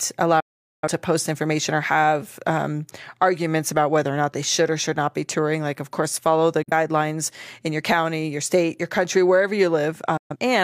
allowing to post information or have um, arguments about whether or not they should or should not be touring. Like, of course, follow the guidelines in your county, your state, your country, wherever you live. Um, and